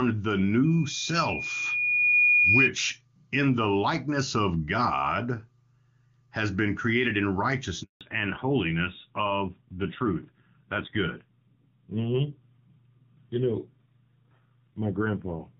the new self, which in the likeness of God has been created in righteousness and holiness of the truth. That's good. Mm-hmm. You know, my grandpa,